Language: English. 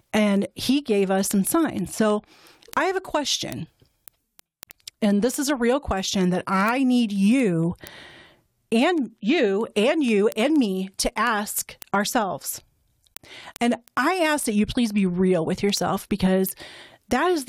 and he gave us some signs so i have a question and this is a real question that i need you and you and you and me to ask ourselves and I ask that you please be real with yourself because that is